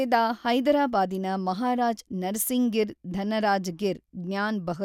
ಹೈದರಾಬಾದಿನ Maharaj Narsingir Dhanrajgir Gyan